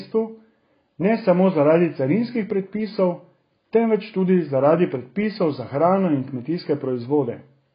mestu, ne samo zaradi carinskih predpisov, temveč tudi zaradi predpisov za hrano in kmetijske proizvode.